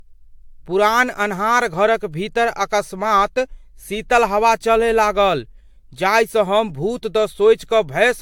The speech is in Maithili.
पुरान आन्हर घरक भीतर अकस्मात् शीतल हवा चलय लागल, जाहिसँ हम भूत द सोचि कऽ भयसँ